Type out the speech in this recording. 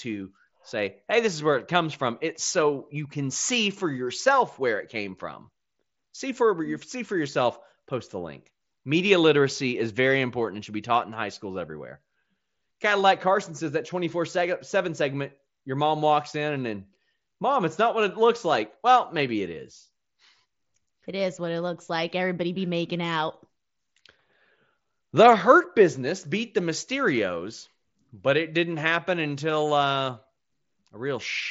to say, hey, this is where it comes from. It's so you can see for yourself where it came from. See for your see for yourself, post the link. Media literacy is very important and should be taught in high schools everywhere. Cadillac Carson says that 24 7 segment, your mom walks in and then Mom, it's not what it looks like. Well, maybe it is. It is what it looks like. Everybody be making out. The Hurt Business beat the Mysterios, but it didn't happen until uh, a real shitty